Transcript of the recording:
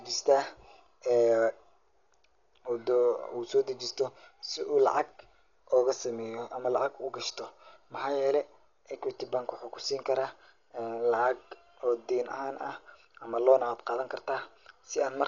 soo dejista si uu lacag uga sameeyo ama lacag u gashto. Maxaa yeelay equity Bank waxuu ku siin karaa lacag oo deen ahaan ah ama loan ayaad qaadan kartaa si aad mar